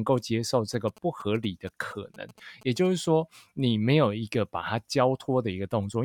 够接受这个不合理的可能，也就是说，你没有一个把它交托的一个动作。